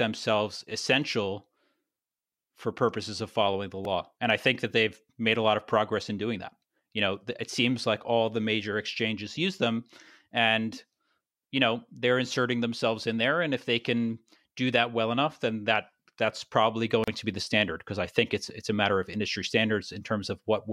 themselves essential for purposes of following the law and i think that they've made a lot of progress in doing that you know it seems like all the major exchanges use them and you know they're inserting themselves in there and if they can do that well enough then that that's probably going to be the standard because i think it's it's a matter of industry standards in terms of what